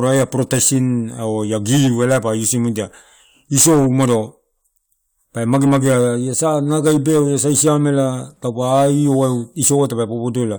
ora eh ia protation oh ia give ela pa use simudia isou umado pe magemagea sala nanagai, beau la sai siamela taupe io waeu isouai tape popodo ela